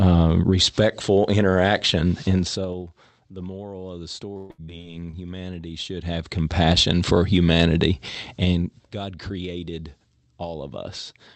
uh, respectful interaction. And so the moral of the story being humanity should have compassion for humanity. And God created all of us